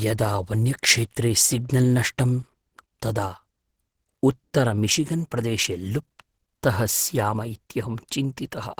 यदा वन्यक्षेत्रे सिग्नल् नष्टं तदा उत्तरमिशिगन्प्रदेशे लुप्तः स्याम इत्यहं चिन्तितः